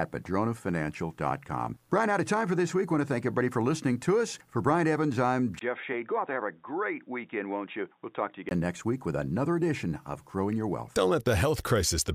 at madronafinancial.com. Brian, out of time for this week. I want to thank everybody for listening to us. For Brian Evans, I'm Jeff Shade. Go out there, have a great weekend, won't you? We'll talk to you again next week with another edition of Growing Your Wealth. Don't let the health crisis that